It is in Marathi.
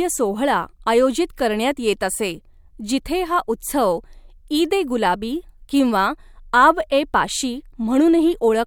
सोहळा आयोजित करण्यात येत असे, जिथे हा उत्सव ईद ए गुलाबी किंवा आब ए पाशी म्हणूनही ओळखला